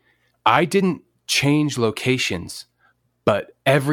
I didn't change locations, but everything